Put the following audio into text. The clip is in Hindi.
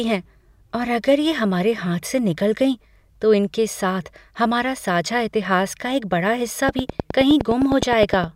हैं और अगर ये हमारे हाथ से निकल गईं, तो इनके साथ हमारे साझा इतिहास का एक बड़ा हिस्सा भी कहीं गुम हो जाएगा।